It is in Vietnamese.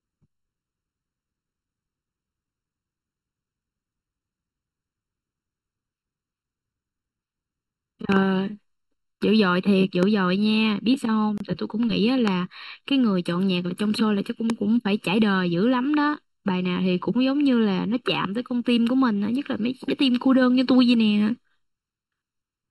Ờ, dữ dội thiệt dữ dội nha biết sao không tại tôi cũng nghĩ á là cái người chọn nhạc là trong show là chắc cũng cũng phải trải đời dữ lắm đó bài nào thì cũng giống như là nó chạm tới con tim của mình á nhất là mấy cái tim cô đơn như tôi vậy nè